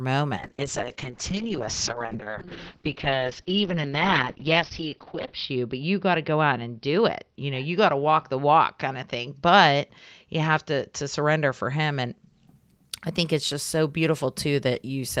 moment. It's a continuous surrender mm. because even in that, yes, he equips you, but you got to go out and do it. You know, you got to walk the walk kind of thing, but you have to, to surrender for him. And I think it's just so beautiful too that you said